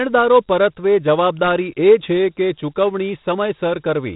લેણદારો પરત્વે જવાબદારી એ છે ચૂકવણી સમયસર કરવી.